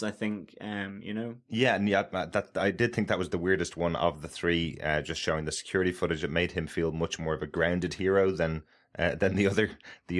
I think, um, you know? Yeah, and yeah, that, I did think that was the weirdest one of the three, uh, just showing the security footage. It made him feel much more of a grounded hero than, uh, than the other, the